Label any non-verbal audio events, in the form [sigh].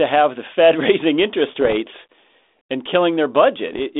to have the Fed [laughs] raising interest rates and killing their budget? It,